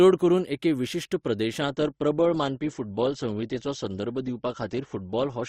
चड करून एके विशिश्ट प्रदेशा तर प्रबळ मानपी फूटबॉल संहितेचो संदर्भ दिवपाखातीर फूटबॉल हो